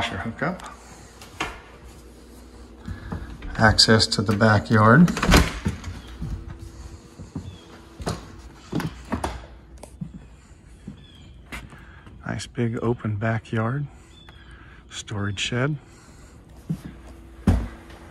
hookup. Access to the backyard. Nice big open backyard, storage shed.